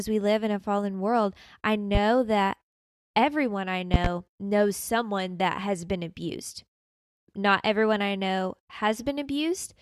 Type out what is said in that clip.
we live in a fallen world, I know that everyone I know knows someone that has been abused. Not everyone I know has been abused.